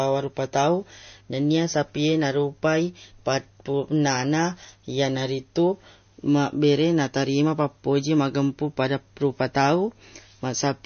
rupa tau nennia sapi e na rupa i pa- pu- punnana iyanaritu ma bere naterima pappoji magempung pada rupa tau na sapi